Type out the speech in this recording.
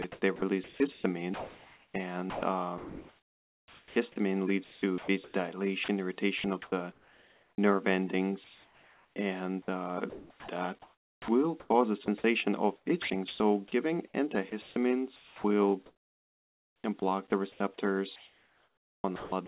it, they release histamine. And um, histamine leads to vasodilation, irritation of the nerve endings and uh, that will cause a sensation of itching so giving antihistamines will block the receptors on the blood